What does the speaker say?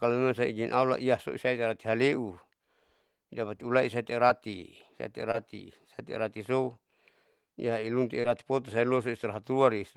kalo memang saizin allah iyasu seitalati haleu, iyapati ulai isati arati saitiarati saitiaratiso niailunti erati potusailua souistirahat luari